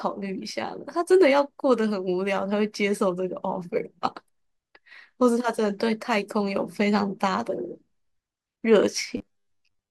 考虑一下了。他真的要过得很无聊，他会接受这个 offer 吧？或是他真的对太空有非常大的热情？